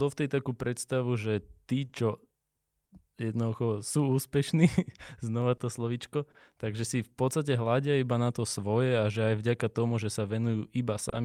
dovtej takú predstavu, že tí, čo jednoducho sú úspešní, znova to slovičko, takže si v podstate hľadia iba na to svoje a že aj vďaka tomu, že sa venujú iba sami